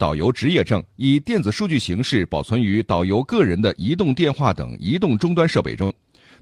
导游职业证，以电子数据形式保存于导游个人的移动电话等移动终端设备中。